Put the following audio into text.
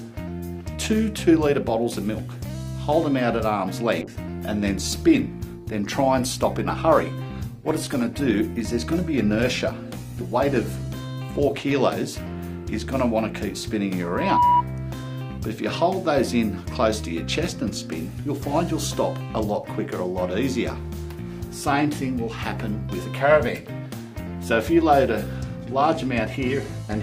two two litre bottles of milk, hold them out at arm's length and then spin, then try and stop in a hurry. What it's gonna do is there's gonna be inertia. The weight of four kilos is gonna to want to keep spinning you around. But if you hold those in close to your chest and spin, you'll find you'll stop a lot quicker, a lot easier. Same thing will happen with a caravan. So if you load a large amount here and